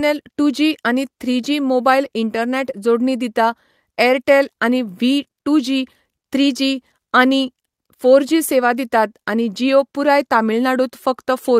two G आनी three G mobile internet जोडणी दिता, एअरटेल आनी Vi two G, three G आनी फोर जी सेवा दितात आनी जियो पुराय तमिळनाडूंत फकत फोर